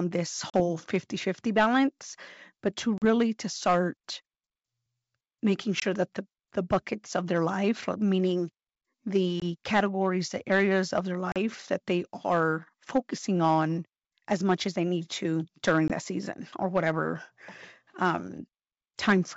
this whole 50-50 balance but to really to start making sure that the, the buckets of their life uh, meaning the categories the areas of their life that they are focusing on as much as they need to during that season or whatever um, time